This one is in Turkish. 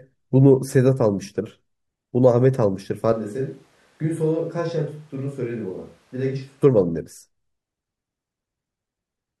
bunu Sedat almıştır. Bunu Ahmet almıştır falan desin. Gün sonu kaç tane tutturduğunu söylerim ona. Direkt hiç tutturmadım deriz.